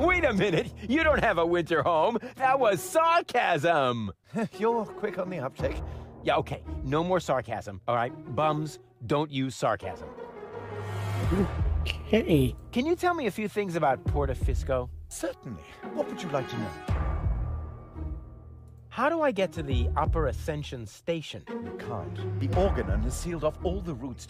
wait a minute! You don't have a winter home! That was sarcasm! You're quick on the uptake. Yeah, okay, no more sarcasm, all right? Bums, don't use sarcasm. Okay. Can you tell me a few things about Fisco? Certainly. What would you like to know? How do I get to the Upper Ascension Station? You can't. The Organon has sealed off all the routes